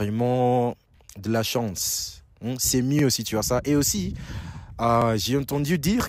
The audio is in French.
vraiment de la chance. Hein, c'est mieux si tu as ça. Et aussi, euh, j'ai entendu dire